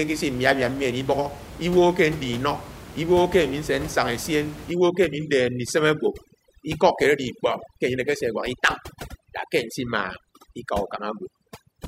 isé iwiáwiád ñyieñ ibọhó, iwohò ké añdé ino, iwóhó ke ami nse nsanga essien, iwóhó ke ami nde nlisémé agwo iko kéed itáng da ke ansi imáhá iná ákáng agwo.